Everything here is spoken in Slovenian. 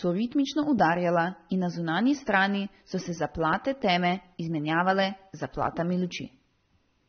so ritmično udarjala in na zunanji strani so se zaplate teme izmenjavale z zaplatami luči.